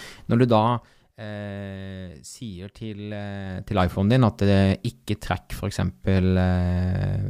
når du da eh, sier til, eh, til iPhonen din at det eh, ikke trekk f.eks. Eh,